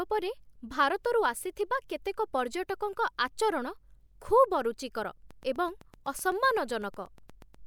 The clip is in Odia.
ୟୁରୋପରେ ଭାରତରୁ ଆସିଥିବା କେତେକ ପର୍ଯ୍ୟଟକଙ୍କ ଆଚରଣ ଖୁବ୍ ଅରୁଚିକର ଏବଂ ଅସମ୍ମାନଜନକ।